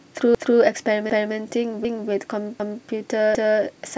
through experimenting with computer